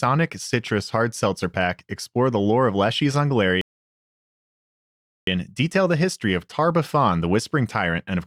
Sonic Citrus Hard Seltzer Pack, explore the lore of Leshies on detail the history of Baphon, the Whispering Tyrant, and of